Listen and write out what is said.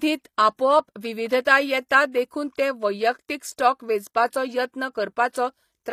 निधींत आपोआप विविधताय येता देखून ते वैयक्तीक स्टॉक वेंचपाचो यत्न करपाचो